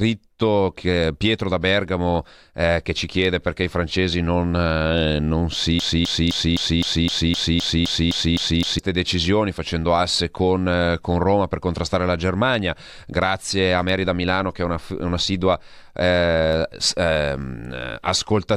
scritto Gatto, che, Pietro da Bergamo eh, che ci chiede perché i francesi non, eh, non si queste decisioni facendo asse con, eh, con, Roma per contrastare la Germania. Grazie a Merida Milano che è una, un'assidua eh, ehm, ascoltatrice,